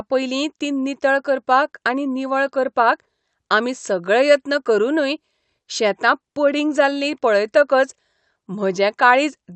वेळापयलीं तीं नितळ करपाक आनी निवळ करपाक आमी सगळे यत्न करूनय शेतां पडींग जाल्लीं पळयतकच म्हजें काळीज